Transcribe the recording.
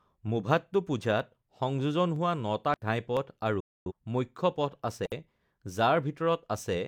মুভাট্টুপুঝাত সংযোজন হোৱা নটা ঘাইপথ আৰু মুখ্য পথ আছে, যাৰ ভিতৰত আছে: